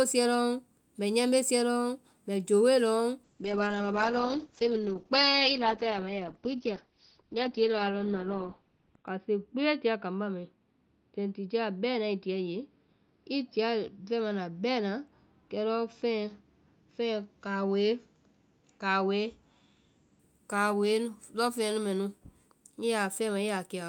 kpoosiɛ lɔŋ, mbɛ nyambe siɛ lɔŋ, mbɛ jowoe lɔŋ, mbɛ báana bábá lɔŋ, feŋ bhii nu nu kpɛɛ i la tayɛ anu ma i yaa jia. ya tie lɔɔ a lɔŋ na lɔɔ, kásee gbi be tia kambá mai, sɛtija bɛna i tia i ye, i tia fɛma na bɛna, kɛ lɔ fɛɛ, fɛɛ káwoe, káwoe, káwoe lɔŋ feŋɛ nu mɛ nu i ya fɛma i ya kɛaɔ